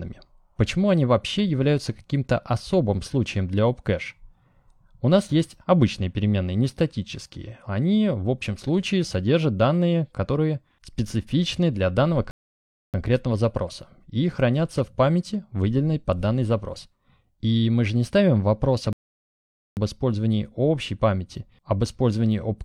Почему они вообще являются каким-то особым случаем для OpCache? У нас есть обычные переменные, не статические. Они в общем случае содержат данные, которые специфичны для данного конкретного запроса и хранятся в памяти, выделенной под данный запрос. И мы же не ставим вопрос об использовании общей памяти, об использовании